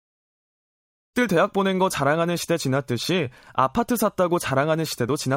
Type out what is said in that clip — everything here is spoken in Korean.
서민입니다. 자식들 대학 보낸 거 자랑하는 시대 지났듯이 아파트 샀다고 자랑하는 시대도